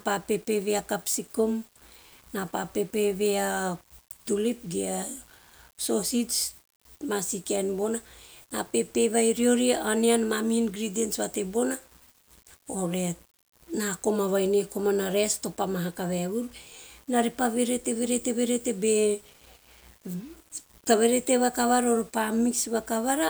pa pepe ve a capsicum, ena pa pepe ve tulip ge a sausage ama si kaen bona. Ena pepe vai riori onion ama mihu ingredients va tebona orait ena koma vai ne komana rice topa mahaka vaevuru eue repa vevete- vevete- vevete be, tavevete vakavara ore pa mix vakavara